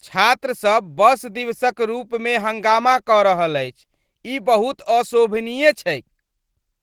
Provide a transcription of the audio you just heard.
छात्रसभ बस दिवसक रूपमे हंगामा कऽ रहल अछि ई बहुत अशोभनीय छैक ।